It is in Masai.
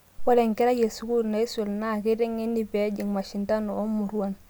Ore enkerai e sukuul naisul naa keiteng'eni pee ejing' mashindano oo muruan